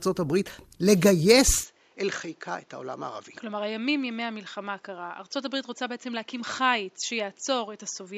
ארה"ב לגייס אל חיקה את העולם הערבי. כלומר, הימים, ימי המלחמה קרה. ארה"ב רוצה בעצם להקים חיץ שיעצור את הסובייטים,